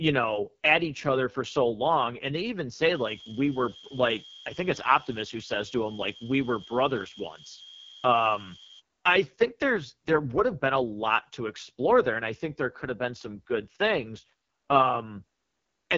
you know, at each other for so long. And they even say, like, we were like I think it's Optimus who says to him, like, we were brothers once. Um, I think there's there would have been a lot to explore there, and I think there could have been some good things. Um, and